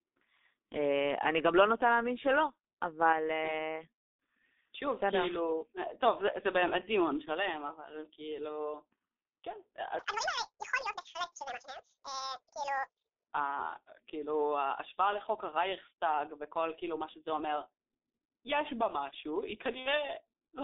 אני גם לא נוטה להאמין שלא, אבל... כן. שוב, בסדר. כאילו, אה, טוב, זה, זה באמת דיון שלם, אבל כאילו, כן, הדברים האלה, יכול להיות בהחלט שזה מה שהם. אה, כאילו, ה, כאילו, ההשוואה לחוק הרייכסטאג וכל כאילו מה שזה אומר, יש בה משהו, היא כנראה